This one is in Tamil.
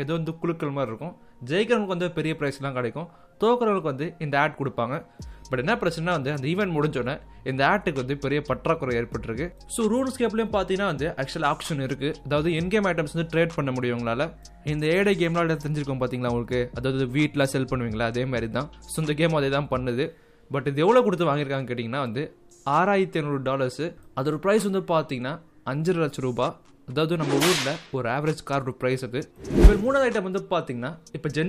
ஏதோ வந்து குழுக்கள் மாதிரி இருக்கும் ஜெயிக்கிறவங்களுக்கு வந்து பெரிய ப்ரைஸ்லாம் கிடைக்கும் தோக்கிறவங்களுக்கு வந்து இந்த ஆட் கொடுப்பாங்க பட் என்ன பிரச்சனை வந்து அந்த ஈவெண்ட் முடிஞ்சோடனே இந்த ஆட்டுக்கு வந்து பெரிய பற்றாக்குறை ஏற்பட்டிருக்கு ஸோ ரூல்ஸ் கேப்லேயும் பார்த்தீங்கன்னா வந்து ஆக்சுவல் ஆப்ஷன் இருக்குது அதாவது என் கேம் ஐட்டம்ஸ் வந்து ட்ரேட் பண்ண முடியும் உங்களால் இந்த ஏடை கேம்லாம் தெரிஞ்சிருக்கோம் பார்த்தீங்களா உங்களுக்கு அதாவது வீட்டில் செல் பண்ணுவீங்களா அதே மாதிரி தான் ஸோ இந்த கேம் அதே தான் பண்ணுது பட் இது எவ்வளோ கொடுத்து வாங்கியிருக்காங்க கேட்டிங்கன்னா வந்து ஆறாயிரத்தி ஐநூறு டாலர்ஸு அதோட ப்ரைஸ் வந்து பார்த்தீங்கன்னா அஞ்சரை லட்சம் ரூபாய் அதாவது நம்ம ஊரில் ஒரு ஆவரேஜ் காரோட ப்ரைஸ் அது இப்போ மூணாவது ஐட்டம் வந்து பார்த்தீங்கன்னா இப்போ